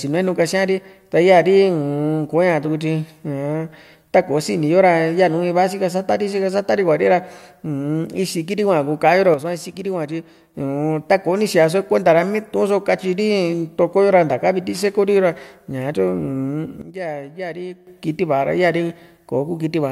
sinu´e nu kasiari ta´a yari koña tuku tyi un tako sini yo ra yanu iva sika sata ri sika sata ri kuari ra uu-m isikiri hua ku´kayo ra ni su´a isikiri hua tyi ñaa ta kò´o ni siaso´e kuenta ra miitu so katyi ri toko yo ra ntaka viti savikori yo ra ña tyu uun ya ya´ri kiti va´a ra ya´ri kò´o kuu kiti va´a